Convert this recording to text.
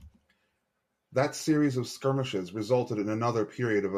That series of skirmishes resulted in another period of